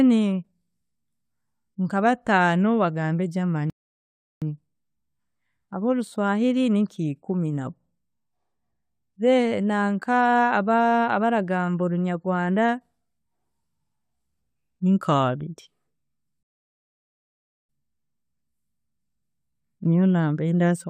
then nka ba taano bagambe Germany, abo Oruswahiri ni nkikumi nabo, then, nanka aba- abaragamba Orunyagwanda nink’abiiri, niyo number yindaasa